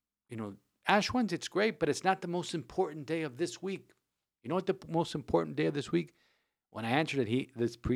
you know, Ash Wednesday. It's great, but it's not the most important day of this week. You know what the most important day of this week? When I answered it, he this priest